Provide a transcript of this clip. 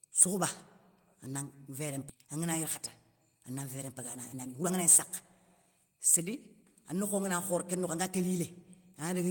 soukhouba ana vérré mpaga angana yarkhata ana vérré mpaga ana mini, wouro anganagni sakha séli anokho ngana khor kénokho anga tél yilé, angana daga